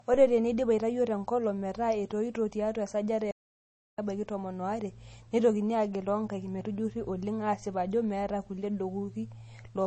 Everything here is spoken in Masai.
Ore teneidipi aaitoiyio te nkolong' metaa etoito tiatua esajata metabaiki tomon waare, neitokini aagel toonkaik nejurri oleng aasip aajo meeta kulie duruki loo